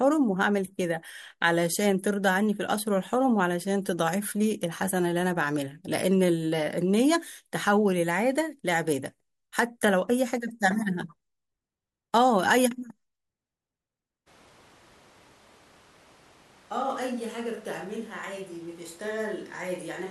الحرم وهعمل كده علشان ترضى عني في الأشهر الحرم وعلشان تضاعف لي الحسنة اللي أنا بعملها لأن ال- النية تحول العادة لعبادة حتى لو أي حاجة بتعملها اه أي اه أي حاجة بتعملها عادي بتشتغل عادي يعني